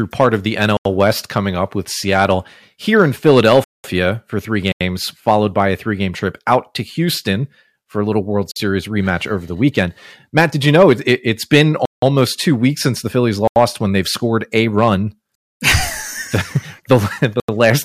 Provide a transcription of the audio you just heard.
part of the NL West coming up with Seattle here in Philadelphia for three games, followed by a three game trip out to Houston for a little World Series rematch over the weekend. Matt, did you know it, it, it's been almost two weeks since the Phillies lost when they've scored a run? the, the, the last